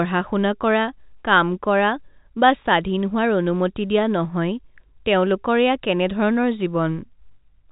পঢ়া শুনা কৰা কাম কৰা বা স্বাধীন হোৱাৰ অনুমতি দিয়া নহয় তেওঁলোকৰ এয়া কেনে ধৰণৰ জীৱন?